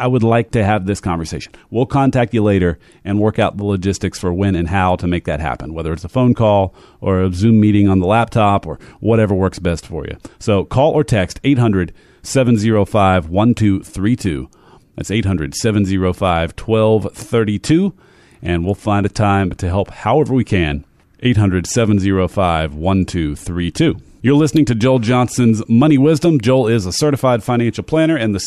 would like to have this conversation. We'll contact you later and work out the logistics for when and how to make that happen, whether it's a phone call or a Zoom meeting on the laptop or whatever works best for you. So call or text 800 705 1232. That's 800 705 1232. And we'll find a time to help however we can. 800 705 1232. You're listening to Joel Johnson's Money Wisdom. Joel is a certified financial planner and the